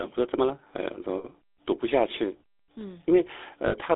”我说：“怎么了？”哎呀，说赌不下去，嗯，因为呃，他